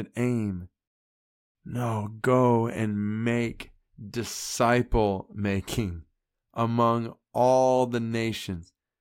aim. No, go and make disciple making among all the nations.